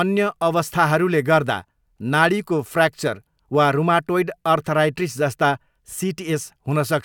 अन्य अवस्थाहरूले गर्दा नाडीको फ्र्याक्चर वा रुमाटोइड अर्थ्राइटिस जस्ता सिटिएस हुन